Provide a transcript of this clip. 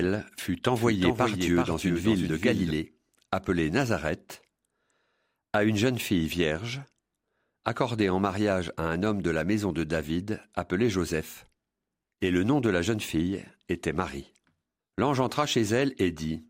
fut envoyé par Dieu dans une ville de Galilée, appelée Nazareth, à une jeune fille vierge, accordée en mariage à un homme de la maison de David, appelé Joseph, et le nom de la jeune fille était Marie. L'ange entra chez elle et dit,